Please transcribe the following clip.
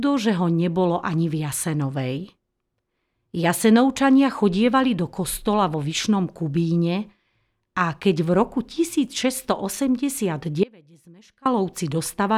že ho nebolo ani v Jasenovej. Jasenovčania chodievali do kostola vo Vyšnom Kubíne a keď v roku 1689 zmeškalovci dostavali